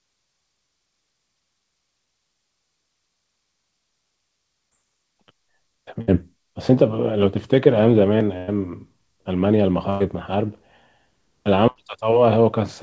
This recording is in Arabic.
تمام بس انت بقى لو تفتكر ايام زمان ايام المانيا لما خرجت من حرب العمل التطوعي هو كان